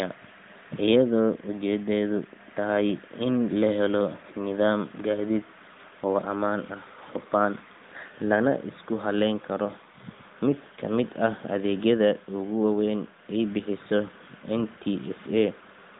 iyadoo ujeeddadeedu tahay in la helo nidaam gaadiid oo amaan ah, hufan, lana isku halayn karo. Mid ka mid ah adeegyada ugu waaweyn ee ay bixiso NTSA